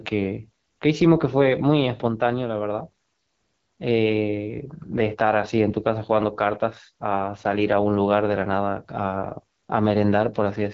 que, que hicimos, que fue muy espontáneo, la verdad. eh, de estar así en tu casa jugando cartas a salir a un lugar de la nada a, a merendar, por así